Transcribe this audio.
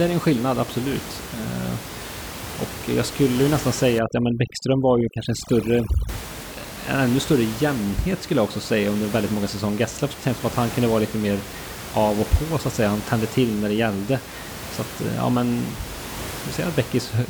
det är en skillnad, absolut. Och jag skulle ju nästan säga att ja, men Bäckström var ju kanske en större en ännu större jämnhet skulle jag också säga under väldigt många säsonger. Gessler känns som att han kunde vara lite mer av och på så att säga. Han tände till när det gällde. Så att, eh, ja men, ska vi säga att Beckis